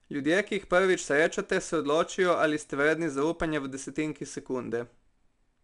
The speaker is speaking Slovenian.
Ljudje, ki jih prvič srečate, se odločijo, ali ste vredni zaupanja v desetinki sekunde.